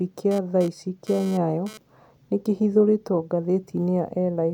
kia thaici kia nyayo nikihithũritwo gathetiini ya elife